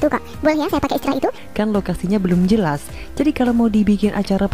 kok. Boleh ya saya pakai istilah itu? Kan lokasinya belum jelas. Jadi kalau mau dibikin acara